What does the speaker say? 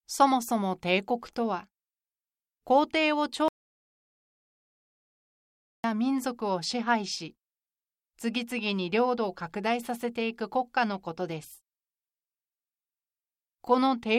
そもそも帝国とは皇帝を頂や民族を支配し次々に領土を拡大させていく国家のことです。この帝